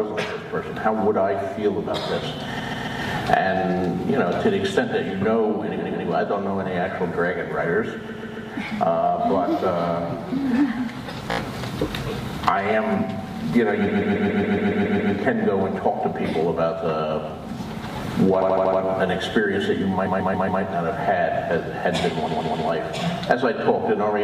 like this person? How would I feel about this? And, you know, to the extent that you know, anyway, I don't know any actual dragon riders, uh, but uh, I am, you know, you can go and talk to people about the uh, what an experience that you might not have had had, had been life. As I talked in Orient